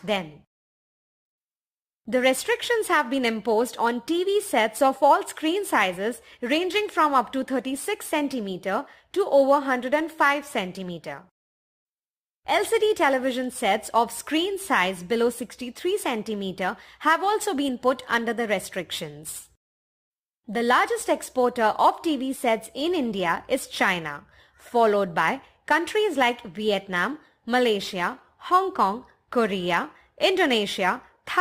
them. The restrictions have been imposed on TV sets of all screen sizes ranging from up to 36 cm to over 105 cm. LCD television sets of screen size below 63 cm have also been put under the restrictions. The largest exporter of TV sets in India is China, followed by countries like Vietnam, Malaysia, Hong Kong, Korea, Indonesia,